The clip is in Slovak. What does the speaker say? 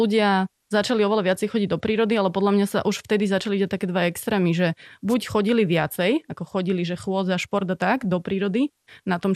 ľudia začali oveľa viacej chodiť do prírody, ale podľa mňa sa už vtedy začali dať také dva extrémy, že buď chodili viacej, ako chodili, že chôdza, šport a tak, do prírody, na tom